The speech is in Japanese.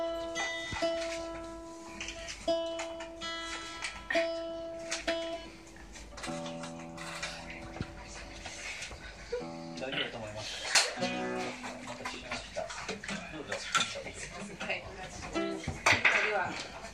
いただければと思います。お待たせしました。どうぞ。はい。では、